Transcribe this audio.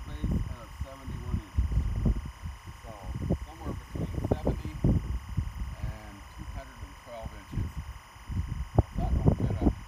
wheelbase of 71 inches. So somewhere between 70 and 212 inches. So if that don't fit a